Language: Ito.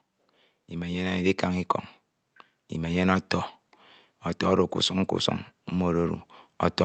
imenyene edikana ikọñ imeyene ọtọ ọtọ oro k'usañ k'usuñ mode odu, ọtọ